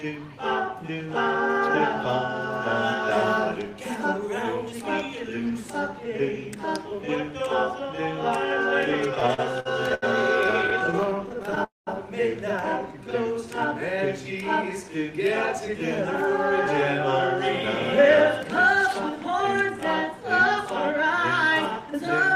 doom, up, doom, up, doom, Gather round as we elucidate what goes on our way midnight close to and cheese to get together for a jamboree. cups with horns, that's up for